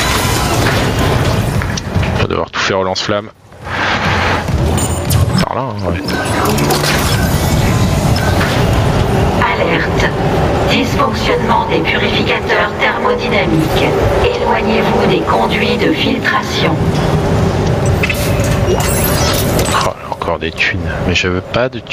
On va devoir tout faire au lance-flammes. Par là, hein, Alerte. Dysfonctionnement des purificateurs thermodynamiques. Éloignez-vous des conduits de filtration. Oh là encore des thunes, mais je veux pas de